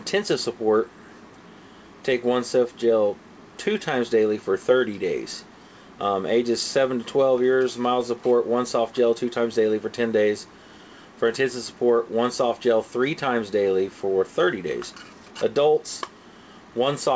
intensive support, take one soft gel two times daily for 30 days. Um, ages 7 to 12 years, mild support, one soft gel two times daily for 10 days. For intensive support, one soft gel three times daily for 30 days. Adults, one soft